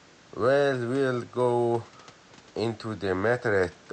Well, we’ll go into the matter at